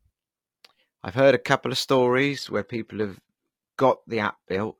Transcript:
I've heard a couple of stories where people have got the app built